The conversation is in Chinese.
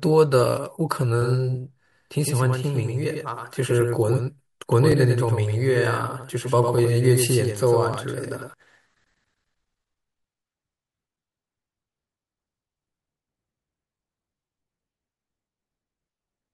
多的，我可能挺喜欢听民乐吧，就是国国内的那种民乐啊，就是包括一些乐器演奏啊之类的。